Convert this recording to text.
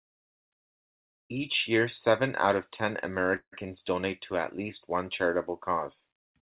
Each year, seven out of ten Americans donate to at least one charitable cause.